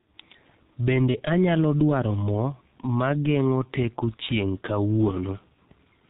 Bende anyalo duaro moo mageng'o teko chieng' kawuono